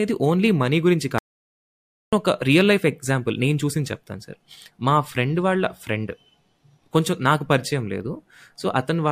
అనేది only money గురించి ఒక రియల్ లైఫ్ ఎగ్జాంపుల్ నేను చూసి చెప్తాను సార్ మా ఫ్రెండ్ వాళ్ళ ఫ్రెండ్ కొంచెం నాకు పరిచయం లేదు సో అతను